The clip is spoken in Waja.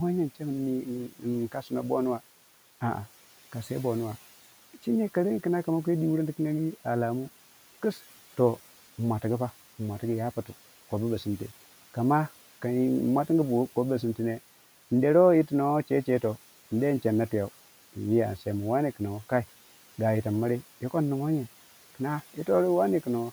nye ince kin inkas bo nuwa a a inkasaya bo nuwa to ren kuna ka dwi wuroni kin angi a lamu kis toh inmwatugu pa in mwatugu ya pitu kopu basinte kama bon mwatungu bu ne dintono indero yiti no cecei to se incenna twiyou insemin wane kun yen ga tin mri yoko inningo nye kuma yito du wane kin wou